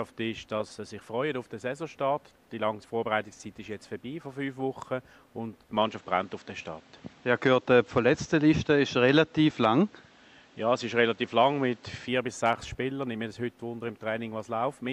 ist, dass sie sich freuen auf den Saisonstart. Die lange Vorbereitungszeit ist jetzt vorbei von fünf Wochen und die Mannschaft brennt auf den Start. Ja, gehört, die Liste ist relativ lang. Ja, es ist relativ lang mit vier bis sechs Spielern. Ich mir das heute wunder im Training, was läuft.